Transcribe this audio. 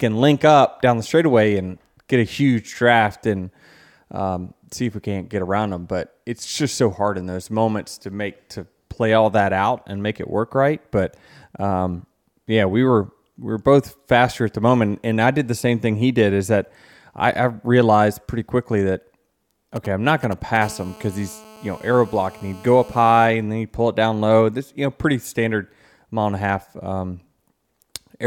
can link up down the straightaway and get a huge draft and um, see if we can't get around him. But it's just so hard in those moments to make to play all that out and make it work right. But um, yeah, we were we were both faster at the moment, and I did the same thing he did. Is that I, I realized pretty quickly that okay, I'm not going to pass him because he's you know aero block, and he'd go up high and then he'd pull it down low. This you know pretty standard mile and a half um,